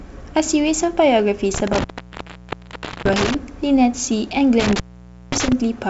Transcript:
a series of biographies Lynnette Seah and Glen recently